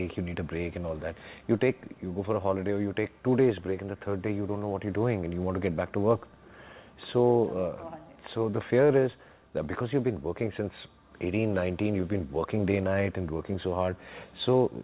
you need a break and all that. You take, you go for a holiday or you take two days break and the third day you don't know what you're doing and you want to get back to work. So, uh, so the fear is that because you've been working since 18, 19, you've been working day, night and working so hard. So